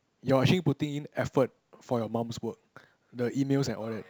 you're actually putting in effort for your mum's work the emails and all that